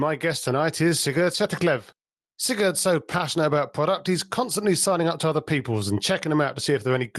my guest tonight is Sigurd Seteklev. Sigurd's so passionate about product, he's constantly signing up to other people's and checking them out to see if they're any